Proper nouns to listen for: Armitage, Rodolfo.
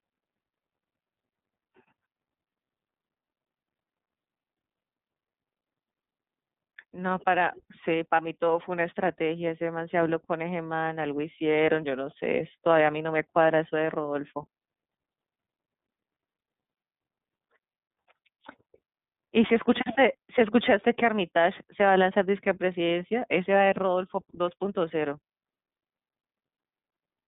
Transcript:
No, para, sí, para mí todo fue una estrategia. Ese man se habló con ese man, algo hicieron, yo no sé, eso todavía a mí no me cuadra eso de Rodolfo. Y si escuchaste, si escuchaste que Armitage se va a lanzar disque a presidencia, ese va de Rodolfo dos punto cero